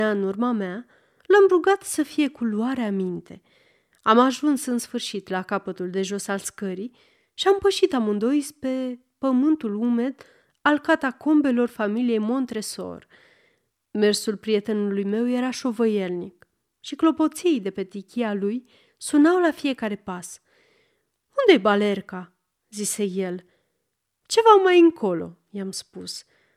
în urma mea, l-am rugat să fie cu luarea minte. Am ajuns în sfârșit la capătul de jos al scării și am pășit amândoi pe pământul umed al catacombelor familiei Montresor. Mersul prietenului meu era șovăielnic și clopoții de pe tichia lui sunau la fiecare pas – unde-i balerca?" zise el. Ceva mai încolo, i-am spus,